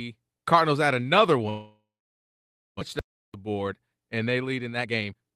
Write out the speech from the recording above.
Cardinals add another one, touchdown the board, and they lead in that game